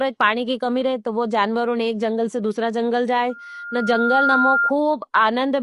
पानी की कमी रहेज, जानवर एक जंगल से दूसरा जंगल जाएज। जंगल में अननंद